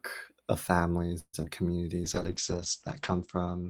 of families and communities that exist that come from